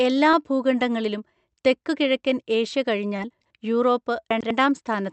എല്ലാ ഭൂഖണ്ഡങ്ങളിലും തെക്കുകിഴക്കൻ ഏഷ്യ കഴിഞ്ഞാൽ യൂറോപ്പ് രണ്ടാം സ്ഥാനത്താണ്.